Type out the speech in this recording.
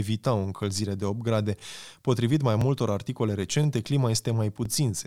evita o încălzire de 8 grade. Potrivit mai multor articole recente, clima este mai puțin